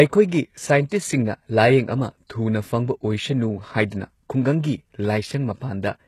ꯑꯩꯈꯣꯏꯒꯤ ꯁꯥꯏꯟꯇꯤꯁꯠꯁꯤꯡꯅ ꯂꯥꯢꯌꯦꯡ ꯑꯃ ꯊꯨꯅ ꯐꯡꯕ ꯑꯣꯏꯁꯅꯨ ꯍꯥꯏꯗꯨꯅ ꯈꯨꯡꯒꯡꯒꯤ ꯂꯥꯏꯁꯡ ꯃꯄꯥꯟꯗ